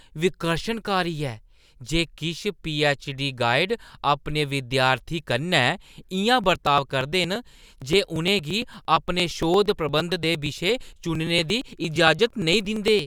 विकर्शनकारी ऐ जे किश पीऐच्च.डी. गाइड अपने विद्यार्थियें कन्नै इʼयां बरताव करदे न जे उʼनें गी अपने शोध-प्रबंध दे विशे चुनने दी इजाज़त नेईं दिंदे